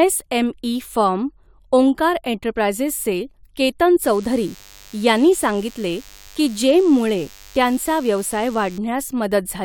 MSME firm Omkar एंटरप्राइझचे केतन चौधरी यांनी सांगितले की जेममुळे त्यांचा व्यवसाय वाढण्यास मदत